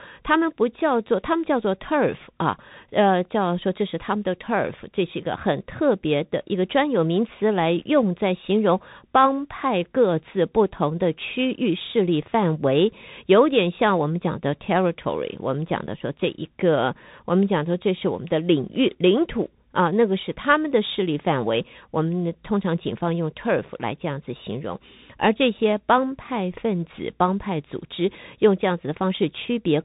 他们不叫做，他们叫做 turf 啊，呃，叫说这是他们的 turf，这是一个很特别的一个专有名词来用在形容帮派各自不同的区域势力范围，有点像我们讲的 territory，我们讲的说这一个，我们讲说这是我们的领域领土。啊，那个是他们的势力范围。我们通常警方用 turf 来这样子形容，而这些帮派分子、帮派组织用这样子的方式区别